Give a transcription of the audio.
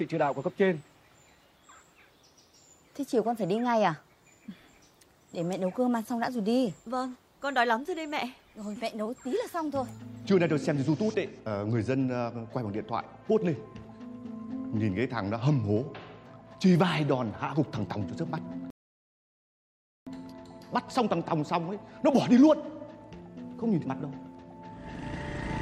chỉ đạo của cấp trên. Thế chiều con phải đi ngay à? Để mẹ nấu cơm ăn xong đã rồi đi. Vâng, con đói lắm rồi đây mẹ. Rồi mẹ nấu tí là xong thôi. Trưa nay tôi xem trên YouTube ấy, à, ờ, ờ, người dân ờ, quay bằng điện thoại, hốt lên. Nhìn cái thằng đó hầm hố. Chỉ vài đòn hạ gục thằng Tòng cho trước mắt. Bắt xong thằng Tòng xong ấy, nó bỏ đi luôn. Không nhìn mặt đâu.